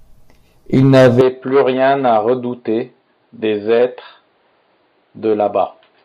Il n’avait plus rien à redouter des êtres de là-bas!...